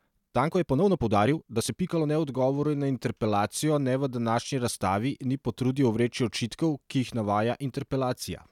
Tanko je ponovno poudaril, da se Pikalo ne v odgovoru na interpelacijo ne v današnji razstavi ni potrudil ovreči očitkov, ki jih navaja interpelacija.